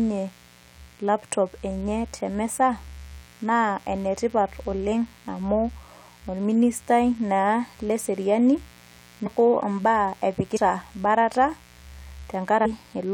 ninye laptop enye temisa naa enetipat oleng amu orministai naa leseriani neeku imbaa epikita barata tenkaraki ele